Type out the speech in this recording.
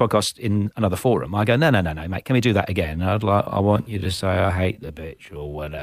podcast in another forum, I go, no, no, no, no, mate, can we do that again? I'd like, I want you to say I hate the bitch or